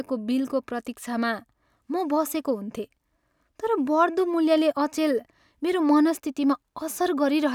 बिलको प्रतिक्षामा म बसेको हुन्थेँ, तर बढ्दो मूल्यले अचेल मेरो मनस्थितिमा असर गरिरहेको